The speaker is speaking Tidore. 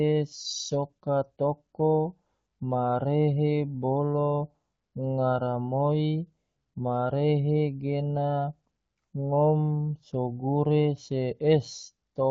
ge soka toko ma rehe bolo garamoi ma rehe gena ngom so gure se es